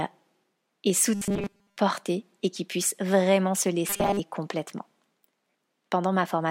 euh, et soutenus, portés et qu'ils puissent vraiment se laisser aller complètement. Pendant ma formation